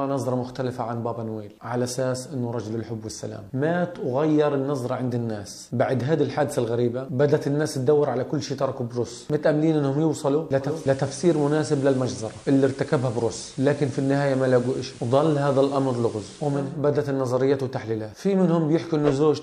نظرة مختلفة عن بابا نويل على أساس أنه رجل الحب والسلام مات وغير النظرة عند الناس بعد هذه الحادثة الغريبة بدأت الناس تدور على كل شيء تركه بروس متأملين انهم يوصلوا لتفسير مناسب للمجزرة اللي ارتكبها بروس لكن في النهاية ما لقوا شيء وظل هذا الأمر لغز ومن هنا بدأت النظريات والتحليلات في منهم بيحكوا انه زوجته